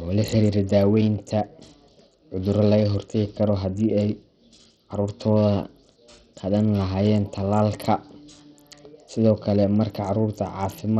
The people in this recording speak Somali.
oo la xiriira daawaynta cudurro laga hortagi lahaa haddii ay carruurtooda qaadan lahaayeen tallaalka. Sidoo kale, marka caruurtu caafimaad